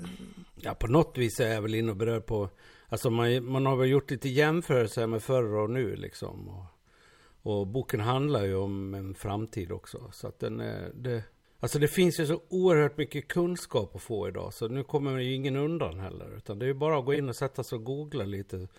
ja, på något vis är jag väl inne och berör på... Alltså man, man har väl gjort lite jämförelser med förr och nu liksom. Och, och, boken handlar ju om en framtid också. Så att den är, det, alltså det finns ju så oerhört mycket kunskap att få idag. Så nu kommer ju ingen undan heller. Utan det är ju bara att gå in och sätta sig och googla lite.